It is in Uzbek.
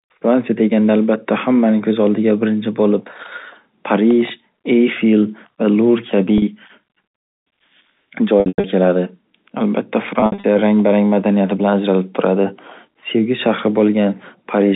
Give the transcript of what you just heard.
Fransiya deganda albatta hammaning ko’z oldiga birinchi bo’lin Parij, Eifil va Lur kabi joylar keladi. Albatta Fransiya rang-barang madaniyati bilan ajralib turadi. Sevgi shahri bo’lgan Parijga